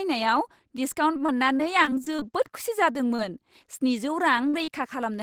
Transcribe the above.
बायनायाव डिस्काउन्ट मोन्नानै आं जोबोद खुसि जादोंमोन। स्निजौ रां रैखा खालामनो